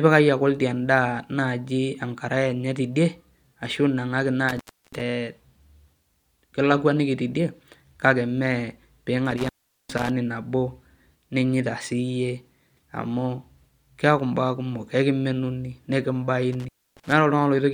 ,ipikaki ake endaa enye enkare ashu inangaki kilakwaniki tidie kake mee piingarie saani nabo ninyita siiyie amu keeku mbaa kukom nkimbayuni meeta oltungani oitoki